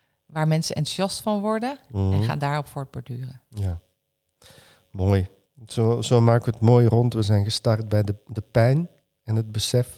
waar mensen enthousiast van worden en ga daarop voortborduren. Ja, mooi. Zo, zo maken we het mooi rond. We zijn gestart bij de, de pijn en het besef